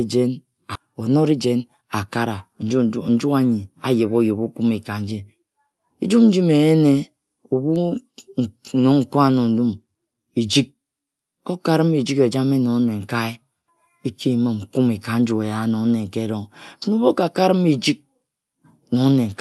onore jen akara. Nju anyi ayeba-oyebe okume ka nyi Ejuni riji mme nyene, ebhu nong. nko-ano ndum, ejik, okarum eje ejame nong nnenkar, ekiyim Nkume ka niju eya nong nnenkae erong. Kin ebhu okakarum ejik nong nirenka,